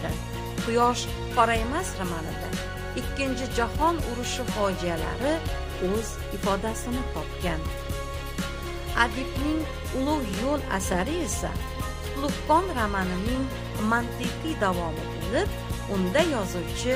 quyosh qora emas romanida ikkinchi jahon urushi fojialari o'z ifodasini topgan adibning ulug' yo'l asari esa qutlug'qon romanining mantiqiy davomi bo'lib unda yozuvchi